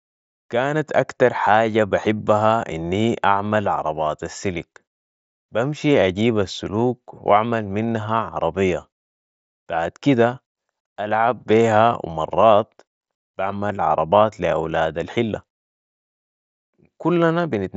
كانت اكتر حاجة بحبها اني اعمل عربات السلك. بمشي اجيب السلوك و اعمل منها عربية بعد كدة العب بيها و مرات بعمل عربات لي اولاد الحلة و كلنا